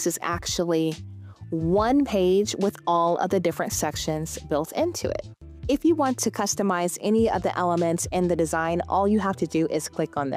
is actually one page with all of the different sections built into it if you want to customize any of the elements in the design, all you have to do is click on